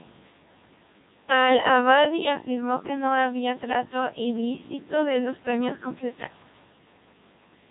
Al-Abadi afirmó que no había trato ilícito de los premios completados.